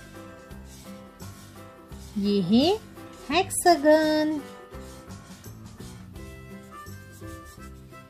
ये है हेक्सागन